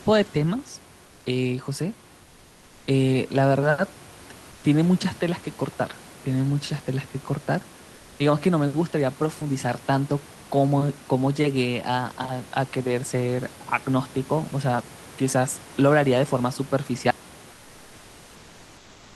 tipo de temas, eh, José, eh, la verdad tiene muchas telas que cortar, tiene muchas telas que cortar. Digamos que no me gustaría profundizar tanto cómo, cómo llegué a, a, a querer ser agnóstico, o sea, quizás lo hablaría de forma superficial